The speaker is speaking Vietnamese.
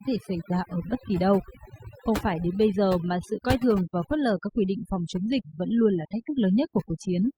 thể xảy ra ở bất kỳ đâu. Không phải đến bây giờ mà sự coi thường và phớt lờ các quy định phòng chống dịch vẫn luôn là thách thức lớn nhất của cuộc chiến.